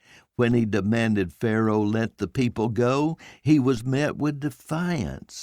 When he demanded Pharaoh let the people go, he was met with defiance.